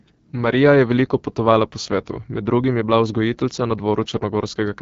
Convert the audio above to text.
Marija je veliko potovala po svetu, med drugim je bila vzgojiteljica na dvoru črnogorskega